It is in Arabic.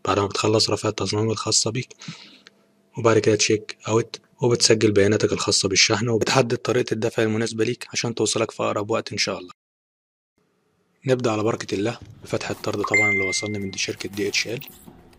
بعد ما بتخلص رفع التصميم الخاصة بيك وبعد كده تشيك اوت وبتسجل بياناتك الخاصة بالشحن وبتحدد طريقة الدفع المناسبة ليك عشان توصلك في أقرب وقت إن شاء الله نبدأ على بركة الله بفتح الطرد طبعا اللي وصلني من دي شركة دي اتش ال